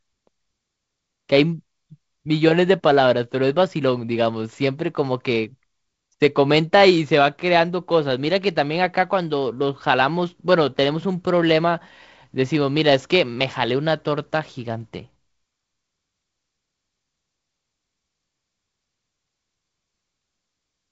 que hay millones de palabras, pero es vacilón, digamos, siempre como que se comenta y se va creando cosas. Mira que también acá cuando los jalamos, bueno, tenemos un problema, decimos, mira, es que me jalé una torta gigante.